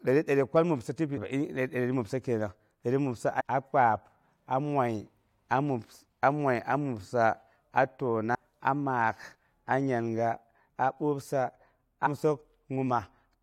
dari dari kwal mobsi sibi dari mobsi kenang ni a kpab, a moi a mobsa, a təuna, a maak, a nyanga, a boopsa amsonyim ngimas